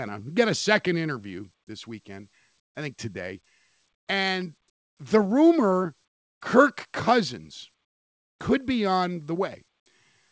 You get a second interview this weekend, I think today. And the rumor Kirk Cousins could be on the way.